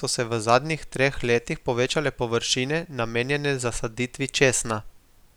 so se v zadnjih treh letih povečale površine, namenjene zasaditvi česna.